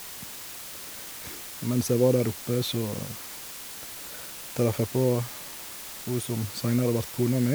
Og mens jeg var der oppe, så traff jeg på hun som seinere vart kona mi.